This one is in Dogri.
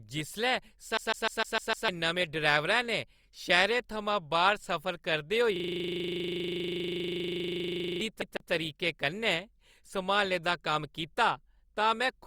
जिसलै साढ़े नमें ड्राइवरै ने शैह्‌रै थमां बाह्‌र सफर करदे होई तरीके कन्नै सम्हालने दा कम्म कीता तां में